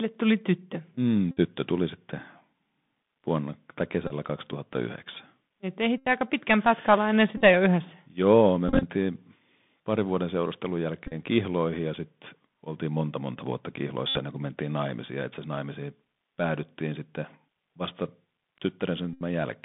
tuli tyttö. Mm, tyttö tuli sitten vuonna tai kesällä 2009. Ja ehditte aika pitkän pätkän ennen sitä jo yhdessä. Joo, me mentiin parin vuoden seurustelun jälkeen kihloihin ja sitten oltiin monta monta vuotta kihloissa ennen kuin mentiin naimisiin. Ja itse asiassa naimisiin päädyttiin sitten vasta tyttären syntymän jälkeen